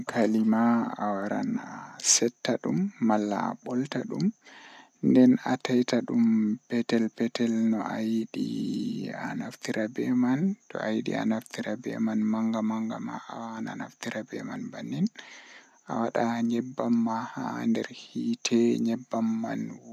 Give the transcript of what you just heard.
waɗitde